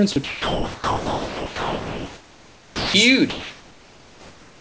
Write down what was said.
is, huge. It,